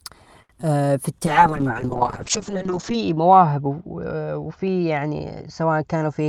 آه، في التعامل مع المواهب شفنا انه في مواهب آه، وفي يعني سواء كانوا في